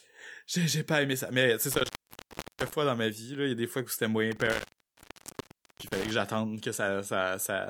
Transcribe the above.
j'ai pas aimé ça. Mais c'est fois dans ma vie. Là. Il y a des fois que c'était moyen que j'attende que ça, ça, ça,